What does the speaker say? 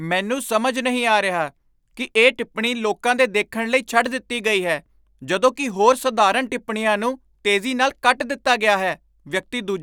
ਮੈਨੂੰ ਸਮਝ ਨਹੀਂ ਆ ਰਿਹਾ ਕੀ ਇਹ ਟਿੱਪਣੀ ਲੋਕਾਂ ਦੇ ਦੇਖਣ ਲਈ ਛੱਡ ਦਿੱਤੀ ਗਈ ਹੈ ਜਦੋਂ ਕੀ ਹੋਰ ਸਧਾਰਨ ਟਿੱਪਣੀਆਂ ਨੂੰ ਤੇਜ਼ੀ ਨਾਲ ਕੱਟ ਦਿੱਤਾ ਗਿਆ ਹੈ ਵਿਅਕਤੀ ਦੂਜਾ